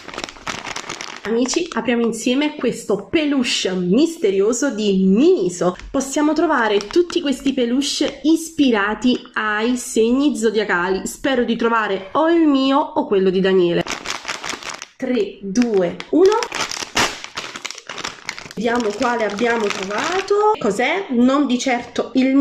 Amici, apriamo insieme questo peluche misterioso di Miniso. Possiamo trovare tutti questi peluche ispirati ai segni zodiacali. Spero di trovare o il mio o quello di Daniele. 3, 2, 1... Vediamo quale abbiamo trovato. Cos'è? Non di certo il